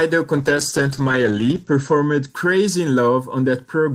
Idol contestant Maia Lee performed "Crazy in Love" on that